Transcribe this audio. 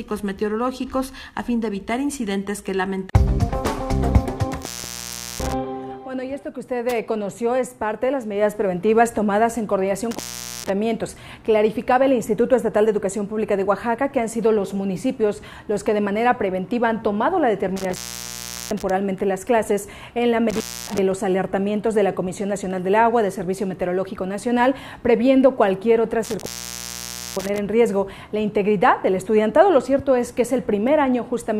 meteorológicos a fin de evitar incidentes que lamentar. Bueno, y esto que usted eh, conoció es parte de las medidas preventivas tomadas en coordinación ayuntamientos. Clarificaba el Instituto Estatal de Educación Pública de Oaxaca que han sido los municipios los que de manera preventiva han tomado la determinación temporalmente las clases en la de los alertamientos de la Comisión Nacional del Agua, de Servicio Meteorológico Nacional, previendo cualquier otra en riesgo la integridad del estudiantado. Lo cierto es que es el primer año justamente